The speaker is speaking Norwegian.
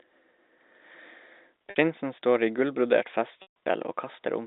Prinsen står i gullbrodert festkjortel og kaster om